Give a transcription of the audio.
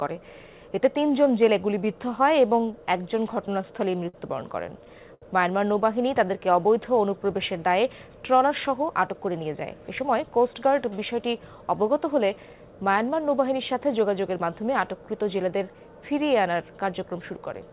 করে এতে তিনজন জেলে গুলিবিদ্ধ হয় এবং একজন ঘটনাস্থলে মৃত্যুবরণ করেন মায়ানমার নৌবাহিনী তাদেরকে অবৈধ অনুপ্রবেশের দায়ে ট্রলার সহ আটক করে নিয়ে যায় এ সময় কোস্টগার্ড বিষয়টি অবগত হলে মায়ানমার নৌবাহিনীর সাথে যোগাযোগের মাধ্যমে আটককৃত জেলেদের ফিরিয়ে আনার কার্যক্রম শুরু করে